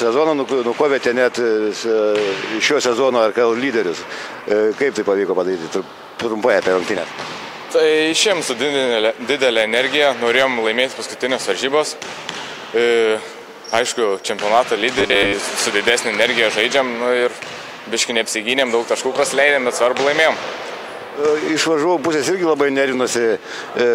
sezoną, nukovėte net e, šio sezono RKL lyderius. Kaip tai pavyko padaryti? Trumpai apie rungtynę. Tai išėm su didelė, didelė energija, norėjom laimėti paskutinės varžybos. Aišku, čempionato lyderiai, su didesnė energija žaidžiam nu, ir biškai neapsigynėm, daug taškų prasleidėm, bet svarbu laimėjom. E, iš varžovų pusės irgi labai nerinosi, e,